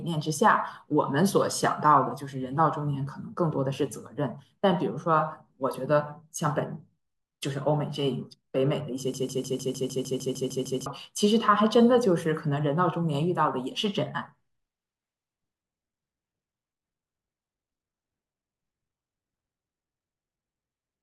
念之下，我们所想到的就是人到中年可能更多的是责任。但比如说，我觉得像本就是欧美这北美的一些其实还真真就是是可能到到中年遇也爱。